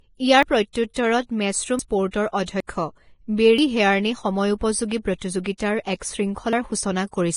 ইয়াৰ প্ৰত্যুত্তৰত, মেচৰুম স্পোৰ্টৰ অধ্যক্ষ বেৰী হেয়াৰ্নে সময়োপযোগী প্ৰতিযোগিতাৰ এক শৃংখলাৰ সূচনা